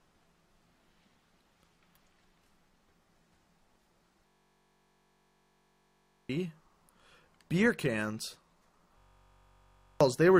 Beer cans. girls. They were